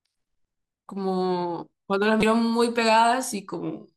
como cuando las miro muy pegadas y como